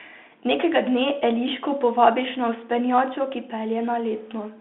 Nekega dne Eliško povabiš na vzpenjačo, ki pelje na Letno.